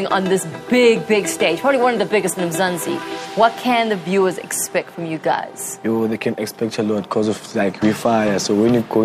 on this big, big stage, probably one of the biggest in Mzansi. What can the viewers expect from you guys? Yo, they can expect a lot because of like we fire. So when you go